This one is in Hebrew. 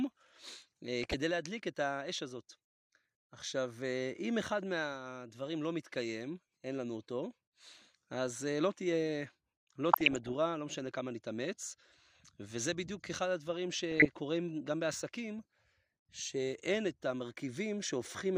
אה, כדי להדליק את האש הזאת. עכשיו, אם אחד מהדברים לא מתקיים, אין לנו אותו, אז לא תהיה, לא תהיה מדורה, לא משנה כמה נתאמץ. וזה בדיוק אחד הדברים שקורים גם בעסקים, שאין את המרכיבים שהופכים